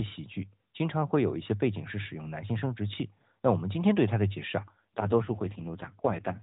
喜剧，经常会有一些背景是使用男性生殖器。那我们今天对它的解释啊，大多数会停留在怪诞、